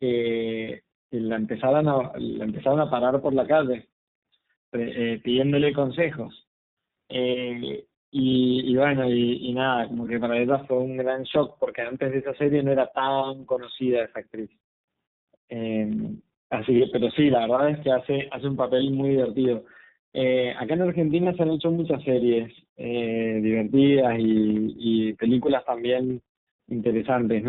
que, que la empezaran a, la empezaron a parar por la calle pre- eh, pidiéndole consejos. Eh, y, y bueno, y, y nada, como que para ella fue un gran shock porque antes de esa serie no era tan conocida esa actriz. Eh, así que, pero sí, la verdad es que hace, hace un papel muy divertido. Eh, acá en Argentina se han hecho muchas series eh, divertidas y, y películas también interesantes. No